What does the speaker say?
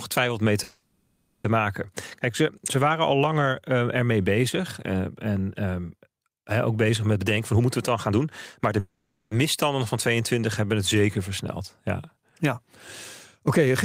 ongetwijfeld mee te maken. Kijk, ze, ze waren al langer eh, ermee bezig. Eh, en ehm, ook bezig met bedenken van hoe moeten we het dan gaan doen. Maar de misstanden van 22 hebben het zeker versneld. Ja. ja. Oké,